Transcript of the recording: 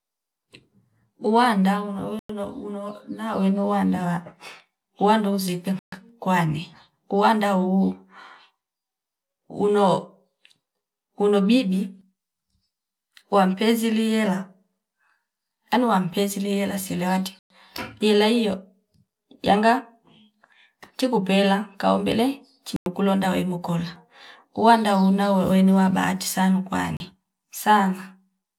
Uwanda ulo wino uno na wino uwanda wa wando uzipe kwane uwanda uuu uno- uno bibi wampezili ela anu wampezili ela sile wati ila iyo yanga chiku pela kaumbile chino kulonda waimu kola uwanda una we- wenu wabahati sanu kwane sana